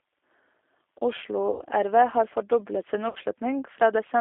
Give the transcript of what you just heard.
Oslo RV har fordoblet sin oppslutning fra